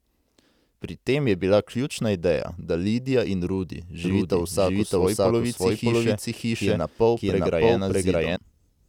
Pri tem je bila ključna ideja, da Lidija in Rudi živita vsak v svoji polovici hiše, ki je na pol pregrajena z zidom.